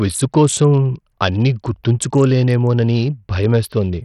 Quiz కోసం అన్నీ గుర్తుంచుకోలేనేమోనని భయమేస్తోంది.